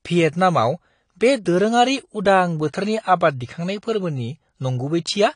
भियेटनामआव बे दोरोङारि उदां बोथोरनि आबाद दिखांनाय फोर्बोनि नंगुबैथिया